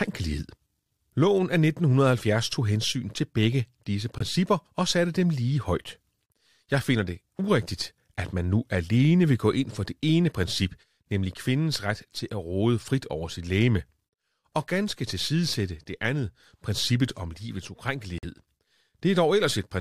ukrænkelighed. Loven af 1970 tog hensyn til begge disse principper og satte dem lige højt. Jeg finder det urigtigt, at man nu alene vil gå ind for det ene princip, nemlig kvindens ret til at råde frit over sit læme, og ganske tilsidesætte det andet, princippet om livets ukrænkelighed. Det er dog ellers et